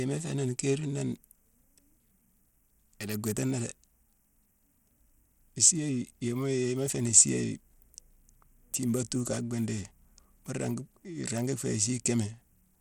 yéma ifé ni kééri néne, idi gwiitina dé. Isii yéye, yéma yéma ifé ni isii yéye, itiibadetu ka bhindi yi, mu ring- iringi fé isii kimmi